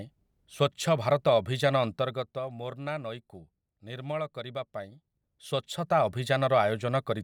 ସ୍ୱଚ୍ଛ ଭାରତ ଅଭିଯାନ ଅନ୍ତର୍ଗତ ମୋର୍ନା ନଈକୁ ନିର୍ମଳ କରିବା ପାଇଁ ସ୍ୱଚ୍ଛତା ଅଭିଯାନର ଆୟୋଜନ